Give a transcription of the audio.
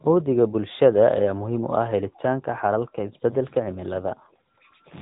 Uhdhigga bulshada ayaa muhiim u ah helitaanka xalalka isbedelka cimilada.